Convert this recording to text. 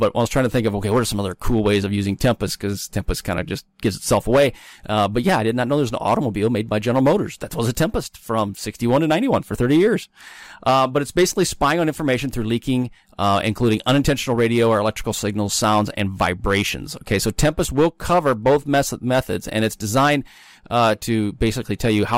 but I was trying to think of okay, what are some other cool ways of using Tempest because Tempest kind of just gives itself away. Uh, but yeah, I did not know there's an automobile made by General Motors that was a Tempest from '61 to '91 for 30 years. Uh, but it's basically spying on information through leaking, uh, including unintentional radio or electrical signals, sounds, and vibrations. Okay, so Tempest will cover both mes- methods, and it's designed uh, to basically tell you how